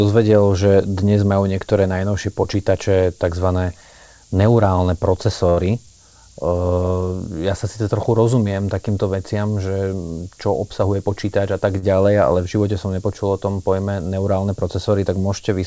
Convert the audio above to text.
dozvedel, že dnes majú niektoré najnovšie počítače tzv. neurálne procesory. Ehm, ja sa síce trochu rozumiem takýmto veciam, že čo obsahuje počítač a tak ďalej, ale v živote som nepočul o tom pojme neurálne procesory, tak môžete